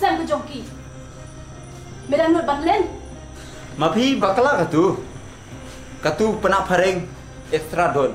kesem ke jongki medan nur banlen mapi bakla katu katu penak pareng extra don